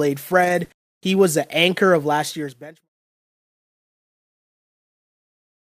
played Fred. He was the anchor of last year's bench mob for a reason. And Glow Girl Smile